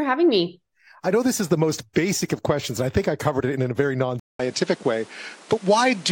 having me. I know this is the most basic of questions, and I think I covered it in a very non scientific way, but why do